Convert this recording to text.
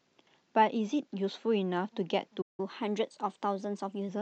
but is IT useful enough to get to hundreds of thousands of users